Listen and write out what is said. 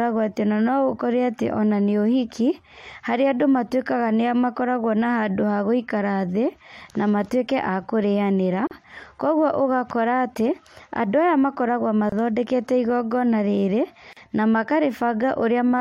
atĩ ona no ũkore atĩ ona nĩ ũhiki harĩa andũ matuĩkaga nĩmakoragwo na handũ ha gũikara thĩ na matuĩke a kũrĩanĩra, koguo ũgakora atĩ andũ aya makoragwo mathondekete igongona rĩrĩ, na makarĩbanga ũrĩa